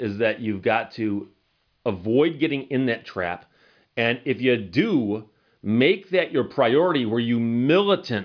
is that you've got to avoid getting in that trap. And if you do, make that your priority where you militantly